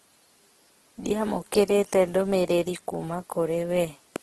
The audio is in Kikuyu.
Ndiamũkĩrĩte ndũmĩrĩrĩ kuma kũrĩ we